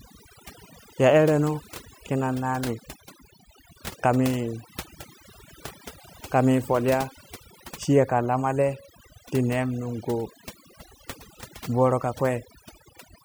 ya erenu kinan nami kami kami folya shiya ka lamale ti nem nung ko voro kakwe